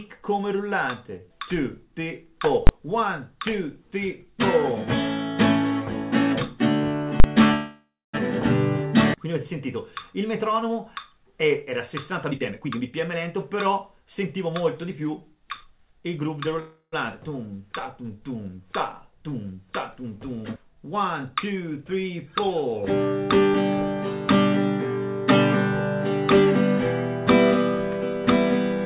come rullante. 2, 3, 4. 1, 2, 3, 4. Quindi avete sentito, il metronomo era 60 bpm, quindi un bpm lento, però sentivo molto di più il groove del rullante. Tum, ta, tum, tum, ta, tum, ta, tum, tum. One, two, three, four.